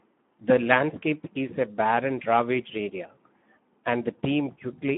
The landscape is a barren, ravaged area, and the team quickly